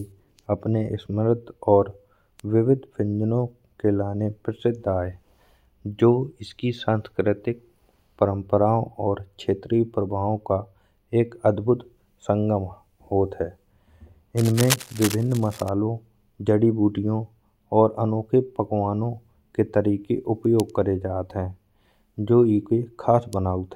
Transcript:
अपने स्वादिष्ट और विविध व्यंजनों के लिए प्रसिद्ध है। जो इसकी सांस्कृतिक परंपराओं और क्षेत्रीय प्रभाव का एक अद्भुत संगम होते हैं। इनमें विभिन्न मसालों, जड़ी-बूटियों और अनोखे पकवानों के तरीके उपयोग किए जाते हैं। जो इसे खास बनाते